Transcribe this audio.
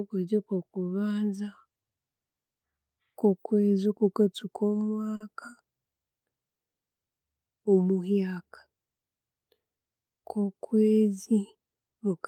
okwenzi kwoku banza kwo kwezi okukatsuka omwaka omuhyakha, kwo kwezi mukabya